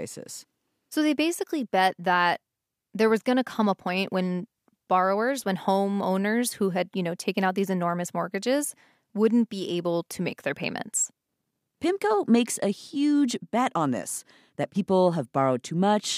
crisis? So, they basically bet that there was going to come a point when borrowers, when homeowners who had, you know, taken out these enormous mortgages wouldn't be able to make their payments. PIMCO makes a huge bet on this that people have borrowed too much,